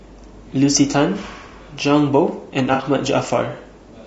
Lucy Tan Zhang Bohe and Ahmad Jaafar